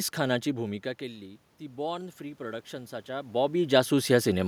खानाची भुमिका केल्ली ती बॉर्न फ्री प्रॉडक्शन्साच्या बॉबी जासूस ह्या सिनेमांत.